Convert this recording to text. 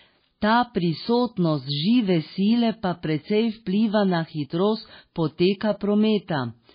Ta prisotnost žive sile pa precej vpliva na hitrost poteka prometa.